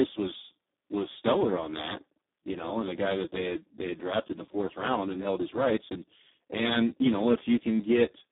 was was stellar on that, you know, and a guy that they had they had drafted in the fourth round and held his rights and and you know if you can get